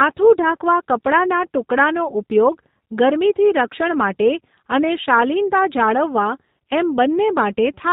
માથું ઢાંકવા કપડાના ટુકડાનો ઉપયોગ, ગરમીથી રક્ષણ માટે અને શાલીનતા જાળવવા, એમ બંને માટે